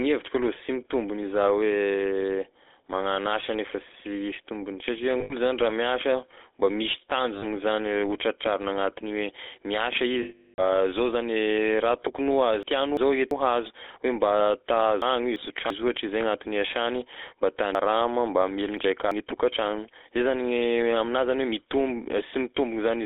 amign'evitriko aloha sy mitombony iza hoe magnano asa nefa sisy tombony, satria gn'olo zany raha miasa da misy tanzony zany hotratrariny agnatign'ny hoe miasa izy zao zany e raha tokony ho azo, zao gne tiàno ho azo, mba ta ahazo tragno izy ohatry zay no antogny hiasany mba ta handray karama mba ta hamelony e tokantragno, zay zany gne aminah zany hoe mitombi- sy mitombony zany